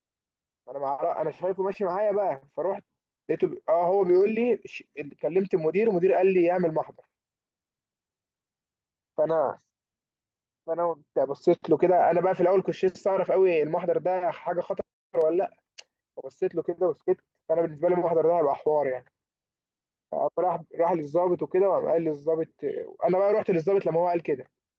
انا مع... انا شايفه ماشي معايا بقى فروحت لقيته ب... اه هو بيقول لي ش... كلمت المدير المدير قال لي اعمل محضر فانا فانا قمت بصيت له كده انا بقى في الاول كنت لسه اعرف قوي المحضر ده حاجه خطر ولا لا فبصيت له كده وسكت فانا بالنسبه لي المحضر ده هيبقى حوار يعني فقام راح راح للظابط وكده وقام قال للظابط انا بقى رحت للظابط لما هو قال كده